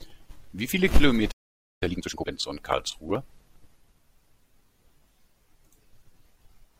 Wie viele Kilometer liegen zwischen Koblenz und Karlsruhe?